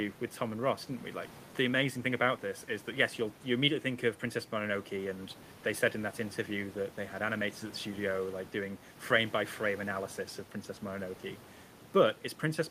with Tom and Ross, didn't we? Like the amazing thing about this is that yes, you'll you immediately think of Princess Mononoke, and they said in that interview that they had animators at the studio like doing frame by frame analysis of Princess Mononoke, but it's Princess